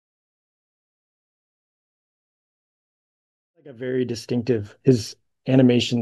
like um Studio Ghibli because it has like a very distinctive his animation